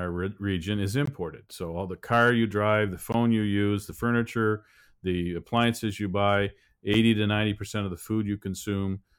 our re- region is imported. So all the car you drive, the phone you use, the furniture, the appliances you buy, 80 to 90% of the food you consume,